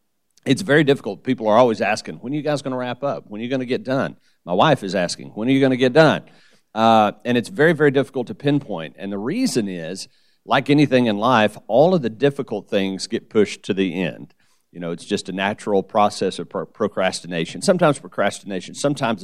It's very difficult. People are always asking, when are you guys going to wrap up? When are you going to get done? My wife is asking, when are you going to get done? Uh, and it's very, very difficult to pinpoint. And the reason is, like anything in life, all of the difficult things get pushed to the end. You know, it's just a natural process of pro- procrastination. Sometimes procrastination, sometimes